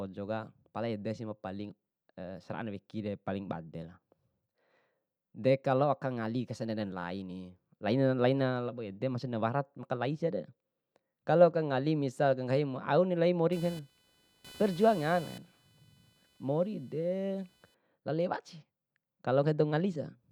mbojoka, pala edesi ma paling sara'ana wekire paling bade. De kalo aka ngali laini, lain laina labo ede maksudna warapu makalai siade. Kalo aka ngali misal nggahim auk nggahim mori kain, perjuangan, mori de na lewatsi kalo nggahi dou ngalisa,